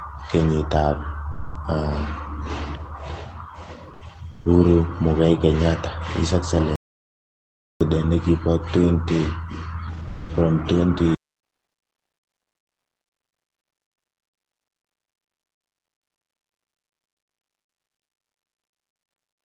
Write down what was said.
kenyita ab Uhuru muigai kenyatta his exellency predident negibo from twenty...